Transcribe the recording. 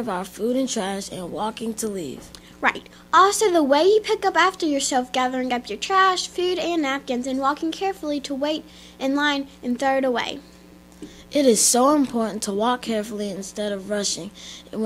of our food and trash, and walking to leave. Right. Also, the way you pick up after yourself, gathering up your trash, food, and napkins, and walking carefully to wait in line and throw it away. It is so important to walk carefully instead of rushing. When